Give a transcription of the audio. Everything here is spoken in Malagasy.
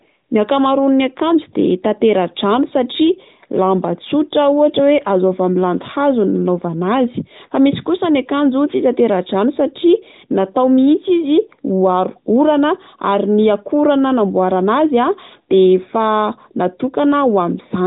Ny akamaroan'ny akanjo de tatera-drano satria lamba tsotra ohatra oe azo avy amin'ny landy hazo no nanaovana azy. Fa misy kosa ny akanjo tsy tatera-drano satria natao mihitsy izy ho aro orana ary ny akora nanamboarana azy a de efa natokana ho amin'izany.